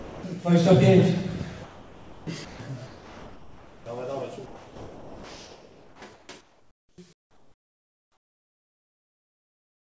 25. Dawaj, dawaj, trzymaj. Trzy, a, a, dobra. 35.